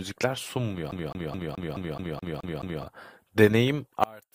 müzikler sunmuyor Deneyim artı gitar kalitesi diyelim